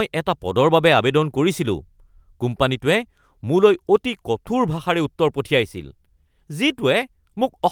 এটা পদৰ বাবে আৱেদন কৰিছিলোঁ, কোম্পানীটোৱে মোলৈ অতি কঠোৰ ভাষাৰে উত্তৰ পঠিয়াইছিল যিটোৱে মোক